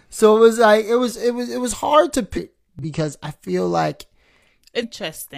so it was like it was it was it was hard to because I feel like is interesting?